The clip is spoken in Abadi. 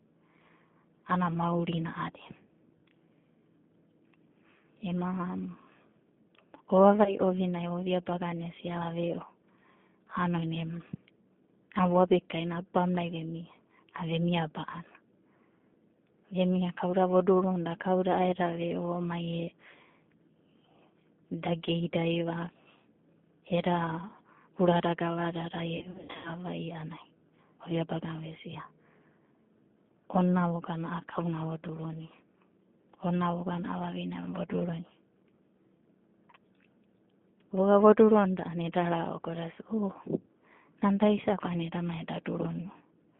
a'ana maurina a'adina. Ema ovavai ovinai ovia bagana esiava ve'o ana emuna. A'ana voabikaina abamunai vemia a'ana vemia ba'ana. Vemia kauda vo durunda a'a eda ve'o da geidaiva eda urada gavadada eda vavai a'ana ovia bagana vesia ona vogana a'a kauna voduruna, ona voga a'a vavinena vo duruna. Voga vodurunda a'ana eda ra'au edasia o nana da aisa'aku inokai a'aenanai eda